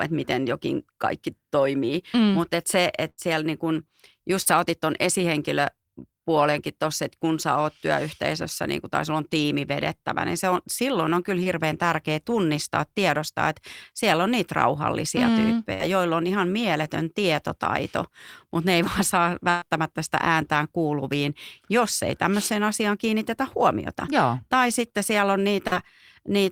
että miten jokin kaikki toimii. Mm. Mutta et se, että siellä niin kuin, just sä otit tuon esihenkilö puoleenkin tuossa, että kun sä oot työyhteisössä niin kun, tai sulla on tiimi vedettävä, niin se on, silloin on kyllä hirveän tärkeää tunnistaa, tiedostaa, että siellä on niitä rauhallisia mm. tyyppejä, joilla on ihan mieletön tietotaito, mutta ne ei vaan saa välttämättä sitä ääntään kuuluviin, jos ei tämmöiseen asiaan kiinnitetä huomiota. Joo. Tai sitten siellä on niitä niitä